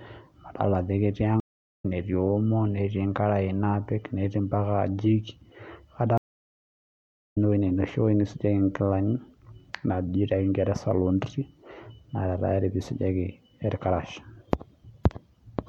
adol ajo ketii netii omo, netii karayani napik, netii mbaka jik. Adolita ninye enoshi wueji neisujieki inkilani, naaji tekingereza laundry naa ninye eisujieki irkarash.